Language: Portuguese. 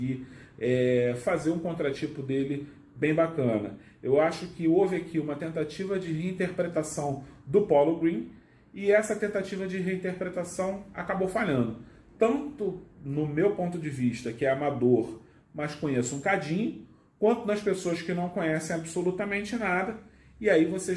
é, fazer um contratipo dele bem bacana. Eu acho que houve aqui uma tentativa de reinterpretação do Paulo Green e essa tentativa de reinterpretação acabou falhando. Tanto no meu ponto de vista, que é amador, mas conheço um cadinho, quanto nas pessoas que não conhecem absolutamente nada. E aí você